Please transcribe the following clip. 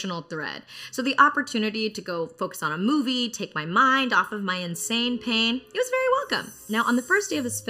thread. So the opportunity to go focus on a movie, take my mind off of my insane pain, it was very welcome. Now, on the first day of this